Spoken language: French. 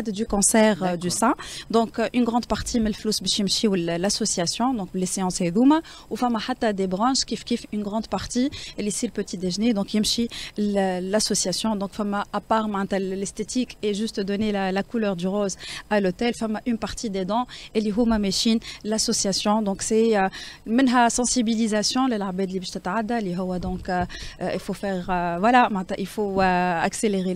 du cancer euh, du sein. Donc, euh, une grande partie, l'association, donc les séances et Douma, ou des branches qui kif, une grande partie, et ici le petit déjeuner, donc Yemchi, l'association. Donc, à part l'esthétique et juste donner la, couleur du rose à l'hôtel, une partie des dents, et l'Ihouma l'association. Donc, c'est une euh, sensibilisation, donc il faut faire, voilà, il faut accélérer